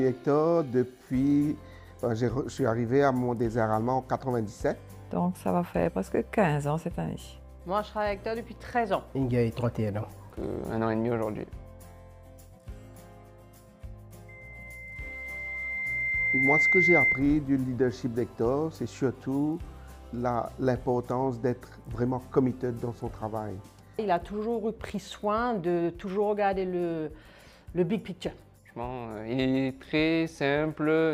Hector depuis, je suis arrivé à mon désert allemand en 97. Donc ça va faire presque 15 ans cette année. Moi je travaille avec Hector depuis 13 ans. Inga est 31 ans. Euh, un an et demi aujourd'hui. Moi ce que j'ai appris du leadership d'Hector, c'est surtout l'importance d'être vraiment committed dans son travail. Il a toujours pris soin de toujours regarder le big picture. Euh, il est très simple,